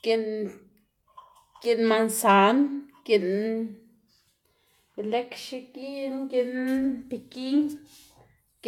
giꞌn mansan, giꞌn belëkxe giꞌn, giꞌn pikin,